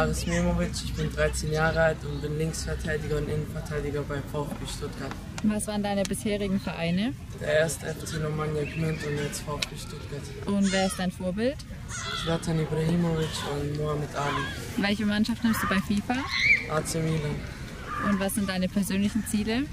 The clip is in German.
Daris Memovic, ich bin 13 Jahre alt und bin Linksverteidiger und Innenverteidiger bei VfB Stuttgart. Was waren deine bisherigen Vereine? Der erste FC Normannia Gmünd und jetzt VfB Stuttgart. Und wer ist dein Vorbild? Zlatan Ibrahimovic und Mohamed Ali. Welche Mannschaft nimmst du bei FIFA? AC Milan. Und was sind deine persönlichen Ziele?